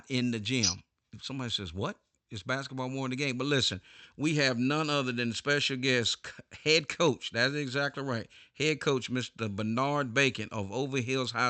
in the gym. If somebody says what? It's basketball more in the game. But listen, we have none other than special guest head coach. That's exactly right. Head coach Mr. Bernard Bacon of Overhills High